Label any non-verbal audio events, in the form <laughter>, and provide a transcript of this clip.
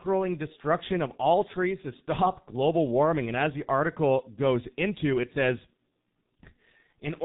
bankrolling destruction of all trees to stop <laughs> global warming. And as the article goes into, it says, in